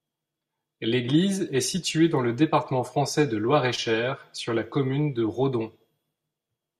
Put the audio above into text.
L'église est située dans le département français de Loir-et-Cher, sur la commune de Rhodon.